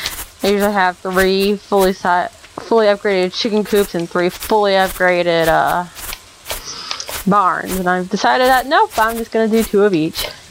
I usually have three fully fully upgraded chicken coops and three fully upgraded uh, barns. And I've decided that nope, I'm just gonna do two of each.